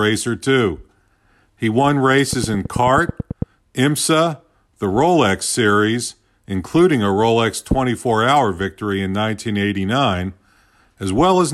racer too. He won races in CART, IMSA, the Rolex Series, including a Rolex 24 hour victory in 1989, as well as